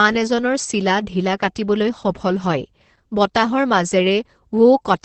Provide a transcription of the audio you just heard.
আন এজনৰ চিলা ঢিলা কাটিবলৈ সফল হয়, বতাহৰ মাজেৰে 'ৱো কটা'